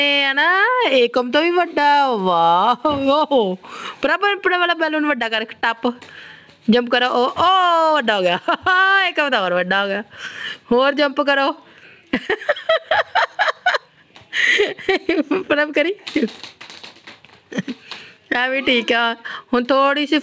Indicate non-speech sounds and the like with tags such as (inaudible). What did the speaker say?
है ना एकम तो भी बड्डा वाह ओहो बराबर अपने वाला बैलून बड्डा कर टप जंप करो ओ ओ वा हो गया (laughs) एकम तो और बड्डा हो गया होर जंप करो (laughs) प्रभ करी हाँ (laughs) भी ठीक है हूँ थोड़ी सी